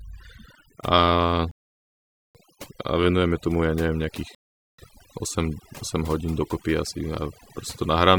a, a venujeme tomu, ja neviem, nejakých 8, 8 hodín dokopy asi a proste to nahráme